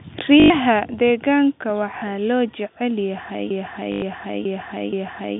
Riyaha deegaanka waxaa loo jecel